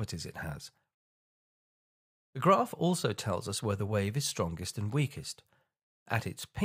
properties it has. The graph also tells us where the wave is strongest and weakest. At its